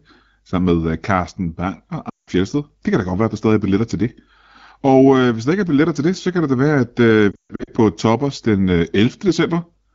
sammen med øh, Carsten Bang og Fjelsted. Det kan da godt være, at der stadig er billetter til det. Og øh, hvis der ikke er billetter til det, så kan det da være, at øh, vi er tilbage på Toppers den øh, 11. december